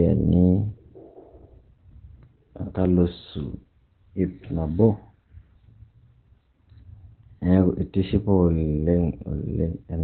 ropiani enkalusu ip nabo, neeku itishipa oleng'